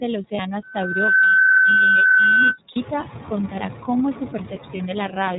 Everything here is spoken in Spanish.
el océano hasta Europa, en donde Ana Nusquita contará cómo es su percepción de la radio